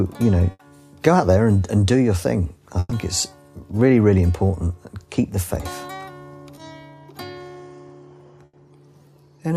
you know, go out there and, and do your thing. I think it's really, really important. Keep the faith. And